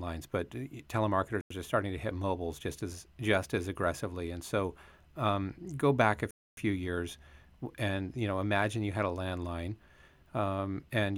landlines, but uh, telemarketers are starting to hit mobiles just as just as aggressively. And so um, go back a few years and you know imagine you had a landline um, and